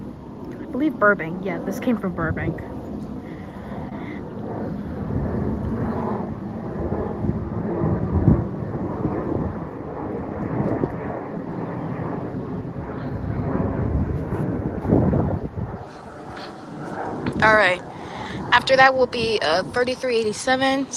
I believe Burbank. Yeah, this came from Burbank. All right. After that will be a uh, 3387